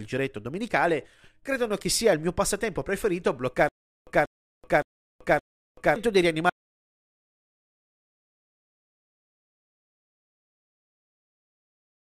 giretto domenicale, credono che sia il mio passatempo preferito bloccarmi Tento di rianimare dopo